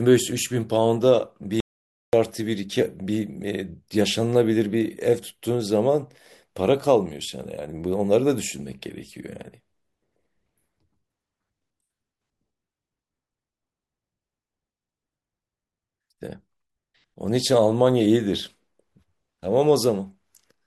pound'a bir artı 1 2 bir e, yaşanılabilir bir ev tuttuğun zaman para kalmıyor sana yani. Bu, onları da düşünmek gerekiyor yani. İşte. Onun için Almanya iyidir. Tamam o zaman.